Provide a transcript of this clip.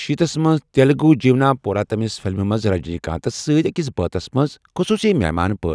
یس منٛز تیلگو جیٖونا پوراتمس فلمہ منٛز رجنی کانتس سۭتۍ أکِس بٲتس منٛز خصوصی مہمانہ